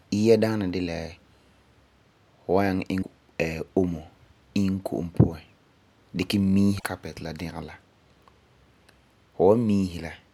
yia daana de la fu wan nyaŋɛ iŋɛ ko'om miise carpet la dɛge la. Fu san miisera,